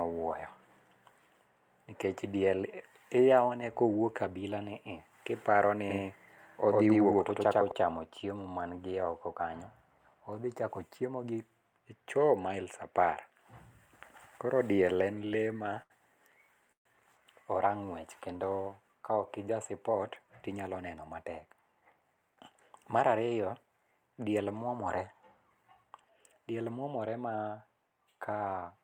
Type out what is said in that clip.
nyowoyo, nkech diel iyaone kowuok abila ni i, kiparo ni odhi wuok to ochako chamo chiemo mangi oko kanyo, odhi chako chiemo gi echoo! miles apar. Koro diel en lee ma ora ng'wech, kendo ka okija sipot tinyalo neno matek. Marario, diel mwomore. Diel mwomore ma ka